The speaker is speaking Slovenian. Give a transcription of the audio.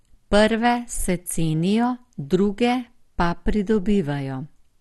Prve se cenijo, druge pa pridobivajo.